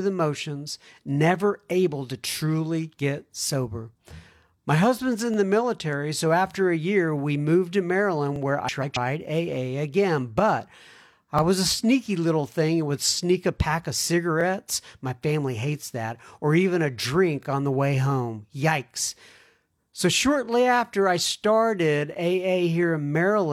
the motions, never able to truly get sober. My husband's in the military, so after a year, we moved to Maryland where I tried AA again, but I was a sneaky little thing and would sneak a pack of cigarettes. My family hates that, or even a drink on the way home. Yikes. So, shortly after I started AA here in Maryland,